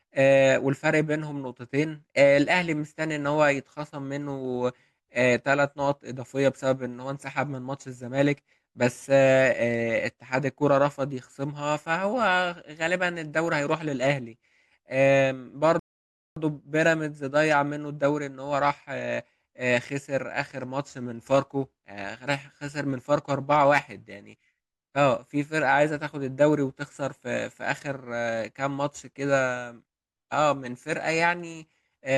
آه، والفرق بينهم نقطتين آه، الاهلي مستني ان هو يتخصم منه ثلاث نقط اضافيه بسبب ان هو انسحب من ماتش الزمالك بس آه، آه، اتحاد الكوره رفض يخصمها فهو غالبا الدوري هيروح للأهلي آم، برضو بيراميدز ضيع منه الدوري ان هو راح آه، آه، خسر اخر ماتش من فاركو آه، راح خسر من فاركو 4-1 يعني اه في فرقة عايزة تاخد الدوري وتخسر في في اخر آه، كام ماتش كده اه من فرقة يعني آه،